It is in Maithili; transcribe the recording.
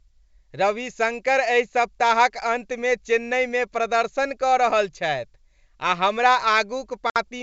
रविशङ्कर एहि सप्ताहक अन्तमे चेन्नईमे प्रदर्शन कऽ रहल छथि आ हमरा आगूक पाँतिमे